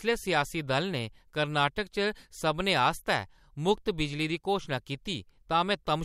सियासी दलै ने कर्नाटक च सभनें आस्तै मुख्त बिजली दी घोशना कीती तां में